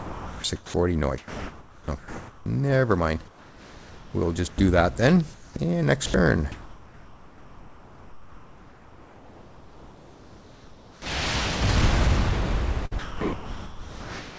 network for 640. No, I can't. Okay, never mind. We'll just do that then. And next turn.